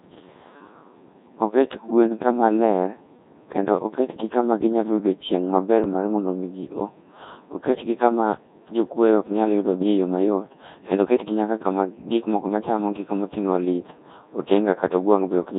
Oket gwen kamaler kendo, oketgi kama ginyaloyude chieng maber marmondomii gioo, oketgi kama jokuoe oknyalyudogi e yoo mayot, kendo oketgi nyaka kama gikmoko machamogi kamoting'o olith, otenga kata ogwang' be